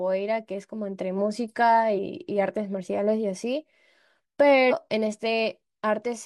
capoeira, que es como entre música y, y artes marciales y así. Pero en este arte